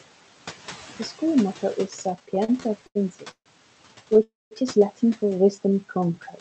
The school motto is "Sapienta Vincit" which is Latin for "Wisdom Conquers".